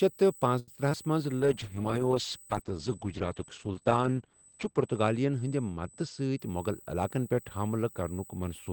شیتھ تہٕ پنژتٔرہ ہَس منٛز لٔج ہمایوس پتہ زِ گجراتُک سُلطان چھُ پرتگالین ہندِ مددتہِ سۭتۍ مو٘غل علاقن پیٹھ حملہٕ کرنُک منصوبہٕ